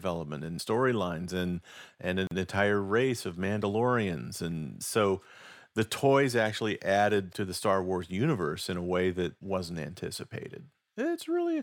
development and storylines and and an entire race of Mandalorians. And so the toys actually added to the Star Wars universe in a way that wasn't anticipated. It's really a